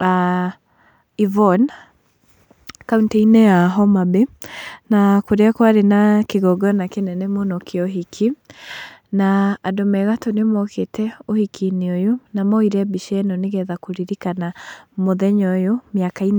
Yvone kauntĩ-inĩ ya Homa Bay, na kũrĩa kwarĩ na kigongona kĩnene mũno kĩa ũhiki na andũ me gatũ nĩmokĩte ũhiki-inĩ na moyire mbica ĩno nĩgetha kũririkana mũthenya ũyũ mĩaka-ini